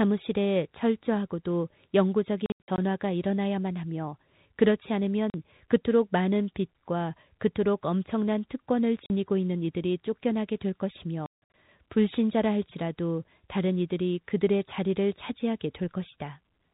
사무실에 철저하고도 영구적인 변화가 일어나야만 하며 그렇지 않으면 그토록 많은 빛과 그토록 엄청난 특권을 지니고 있는 이들이 쫓겨나게 될 것이며 불신자라 할지라도 다른 이들이 그들의 자리를 차지하게 될 것이다.